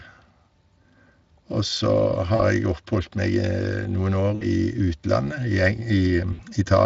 Og så har jeg oppholdt meg noen år i utlandet, i eng i